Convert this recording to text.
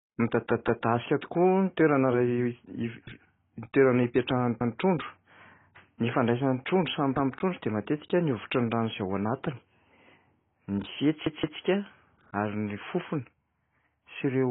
Midadasika tokoa ny toerana iray if- toerana ipetran'ny trondro. Ny ifandraisan'ny trondro samy trondro dia matetika ny hovitry ny rano zay ao anatiny ny fihetsika ary ny fofona sy ireo